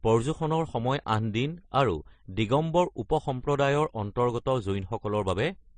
পৰ্যুষণৰ সময় ৮ দিন আৰু দিগম্বৰ উপসম্প্ৰদায়ৰ অন্তৰ্গত জৈনসকলৰ বাবে